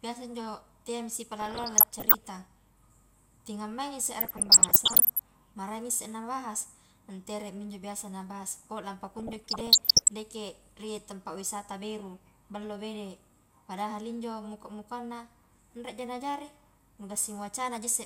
biasa injo teami sipalalloang la cerita, tingang maing isse are pembahasan, maraingmi isse nabahas, nteremi injo biasa nabahas oh lampa kunjoki deh deke rie tempat wisata beru, ballo bede padahal injo, muko-mukoangna enreja najari, nu gassing wacanaji isse